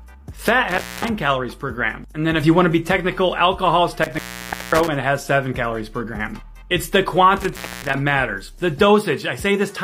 Fat calories per gram. And then if you want to be technical, alcohol is and it has 7 calories per gram. It's the quantity matters. The dosage, I say this